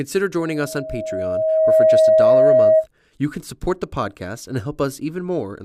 Consider joining us on Patreon, where for just a dollar a month, you can support the podcast and help us even more in